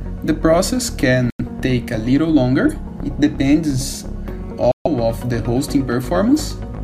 The process can take a little longer. It depends all of the hosting performance,